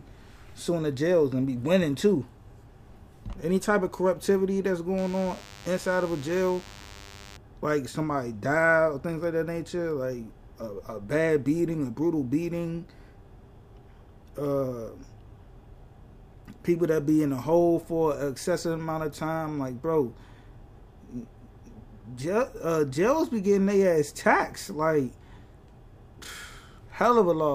suing the jails and be winning too. Any type of corruptivity that's going on inside of a jail, like somebody died or things like that nature, like a, a bad beating, a brutal beating, uh, people that be in the hole for excessive amount of time, like bro, jail, uh, jails be getting their ass taxed. Like hell of a